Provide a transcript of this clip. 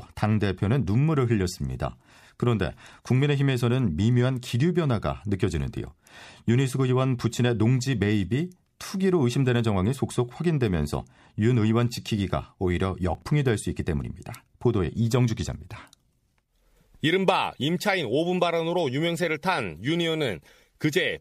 당 대표는 눈물을 흘렸습니다. 그런데 국민의힘에서는 미묘한 기류 변화가 느껴지는데요. 윤희숙 의원 부친의 농지 매입이 투기로 의심되는 정황이 속속 확인되면서 윤 의원 지키기가 오히려 역풍이 될 수 있기 때문입니다. 보도에 이정주 기자입니다. 이른바 임차인 5분 발언으로 유명세를 탄윤 의원은 그제